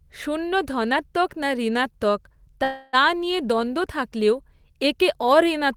শূন্য ধনাত্মক না ঋণাত্মক, তা নিয়ে দ্বন্দ্ব থাকলেও একে অঋণাত্মক